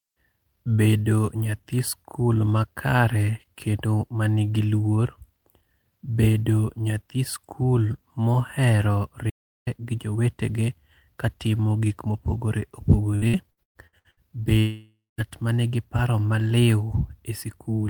Bedo nyathi sikul makare kendo manigi luor. Bedo nyathi sikul mohero gi jowetene ka timo gik mopogore opogore. Bedo ng'at ma nigi paro maliw e sikul.